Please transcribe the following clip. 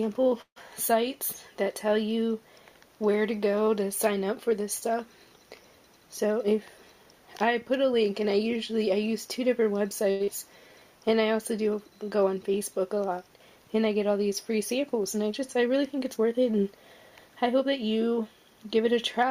sample sites that tell you where to go to sign up for this stuff. So if I put a link and I usually I use two different websites and I also do go on Facebook a lot and I get all these free samples and I just I really think it's worth it and I hope that you give it a try